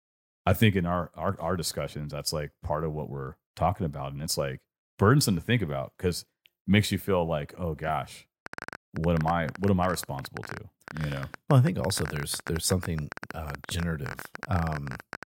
I think in our, our our discussions, that's like part of what we're talking about, and it's like burdensome to think about because it makes you feel like, oh gosh, what am I? What am I responsible to? You know. Well, I think also there's there's something uh, generative um,